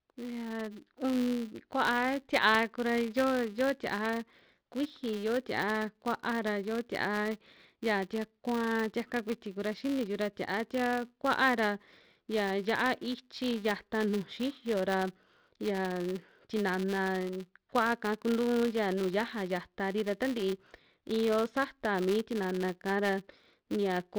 Xia un kuaa tiaa kura yioo, yoo tia'a kuiji, yo tia'a yia'a kua'a ra, xio tia'a tia kua'a, tiak kuiti kura xiniyu ra tia'a tia kua'a ra xia yia'a ichi yata yuju xiyo ra, ya tinana kua'ka kunuu yia nuju yiaja yatari ra tantii iyo sata mi tinina'ka ra ya